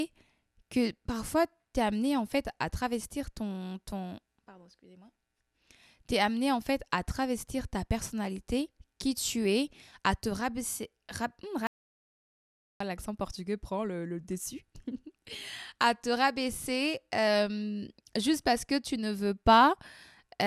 que parfois tu es amené en fait à travestir ton. ton... Pardon, excusez-moi. Tu es amené en fait à travestir ta personnalité, qui tu es, à te rabaisser. Hmm, l'accent portugais prend le, dessus. à te rabaisser euh, juste parce que tu ne veux pas.